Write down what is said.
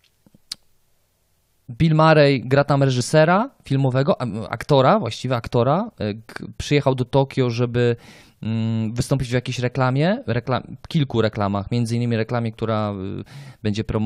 Bill Murray gra tam reżysera filmowego, aktora, właściwie aktora. E, przyjechał do Tokio, żeby mm, wystąpić w jakiejś reklamie, reklam, kilku reklamach, między innymi reklamie, która e, będzie